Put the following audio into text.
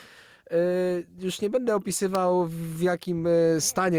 e, już nie będę opisywał, w jakim e, stanie